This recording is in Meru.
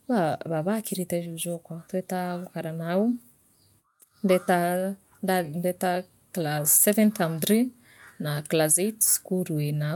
ba baaba aakirite juju okwa tweta gukana nau ndeta nda ndeeta class seren term three naa class eight skuru ii